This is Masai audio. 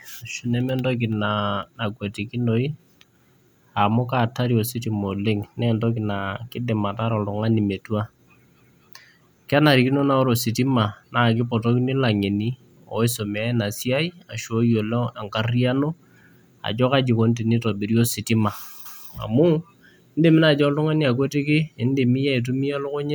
neme entoki nakwetikinoyu amu kaatari ositima oleng keidim ataara oltungani metua ,kenare naa ore ositima kipotokini langeni oisumiya ina siai ashu iyiolo enkariano ajo kaji eikoni tenitobiri ositima ,amu indim naaji oltungani aitumiyia engeno elukunya